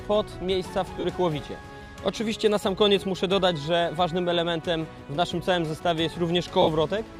pod miejsca, w których łowicie. Oczywiście na sam koniec muszę dodać, że ważnym elementem w naszym całym zestawie jest również kołowrotek,